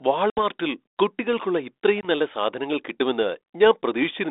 വാൾമാർട്ടിൽ കുട്ടികൾക്കുള്ള ഇത്രയും നല്ല സാധനങ്ങൾ കിട്ടുമെന്ന് ഞാൻ പ്രതീക്ഷിച്ചിരുന്നില്ല.